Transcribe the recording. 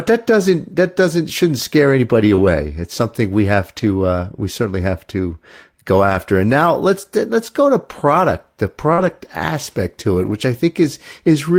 that doesn't, that doesn't, shouldn't scare anybody away. It's something we have to, uh, we certainly have to go after. And now let's, let's go to product, the product aspect to it, which I think is, is